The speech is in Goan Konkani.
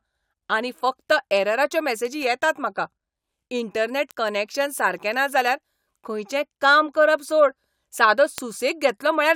आनी फकत ऍरराच्यो मॅसेजी येतात म्हाका. इंटरनॅट कनॅक्शन सारकें ना जाल्यार खंयचेंय काम करप सोड, सादो सुसेग घेतलो म्हळ्यार